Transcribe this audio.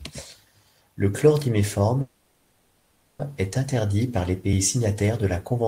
Le chlordiméform est interdit par les pays signataires de la